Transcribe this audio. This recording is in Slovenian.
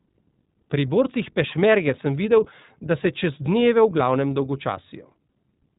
Pri borcih pešmerge sem videl, da se čez dneve v glavnem dolgočasijo.